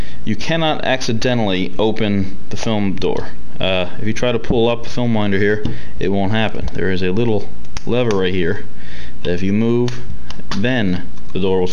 you cannot accidentally open the film door. Uh, if you try to pull up the film winder here, it won't happen. There is a little lever right here that if you move, then the door will